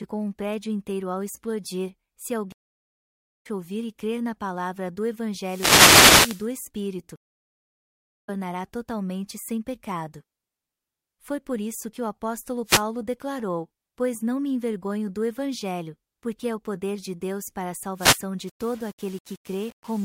com um prédio inteiro ao explodir, se alguém ouvir e crer na palavra do Evangelho da Água e do Espírito, tornará totalmente sem pecado. Foi por isso que o apóstolo Paulo declarou: Pois não me envergonho do Evangelho, porque é o poder de Deus para a salvação de todo aquele que crê.